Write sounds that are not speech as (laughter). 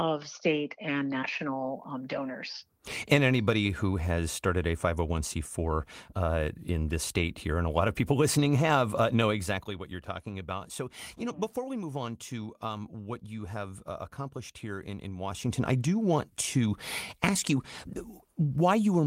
of state and national um, donors. And anybody who has started a 501c4 uh, in this state here, and a lot of people (laughs) listening have, uh, know exactly what you're talking about. So, you know, mm-hmm. before we move on to um, what you have uh, accomplished here in, in Washington, I do want to ask you why you were